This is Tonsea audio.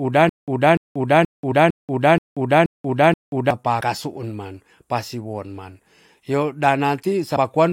pakasuun man pasiwon man. yo dana ti sapa kuan